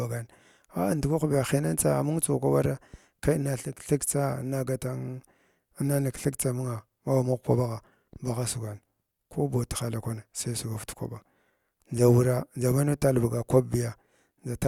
aɓagan ah ndukwah biya hinantsa amugtsaw kwaɓars kai inna thik thiksa a gatan inna ning thiksa amung haba mung kwaɓagha bagh sugwan ko tigala kwan saiba dugwav dkwaɓa ndʒa wura ndʒa mai nud tulbuga kwaɓbiya